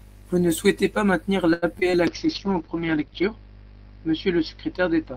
Vous ne souhaitez pas maintenir l’APL accession en première lecture, monsieur le secrétaire d’État.